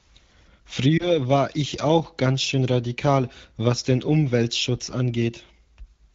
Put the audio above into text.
Früher war ich auch ganz schön radikal, was den Umweltschutz angeht.